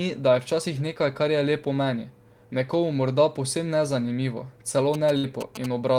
da je včasih nekaj, kar je lepo meni, nekomu morda povsem nezanimivo, celo ne lepo, in